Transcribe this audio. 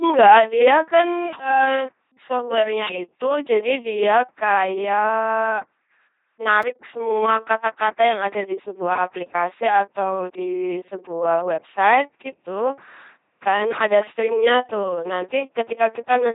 Enggak, dia kan eh, softwarenya itu jadi dia kayak narik semua kata-kata yang ada di sebuah aplikasi atau di sebuah website gitu. Kan ada stringnya tuh. Nanti ketika kita